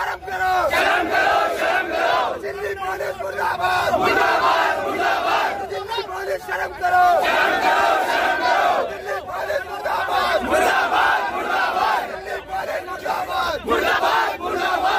शर्म करो शर्म करो शर्म करो दिल्ली पुलिस मुर्दाबाद मुर्दाबाद मुर्दाबाद दिल्ली पुलिस शर्म करो शर्म करो शर्म करो दिल्ली पुलिस मुर्दाबाद मुर्दाबाद मुर्दाबाद दिल्ली पुलिस मुर्दाबाद मुर्दाबाद मुर्दाबाद